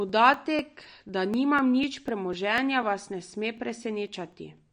Podatek, da nimam nič premoženja, vas ne sme presenečati.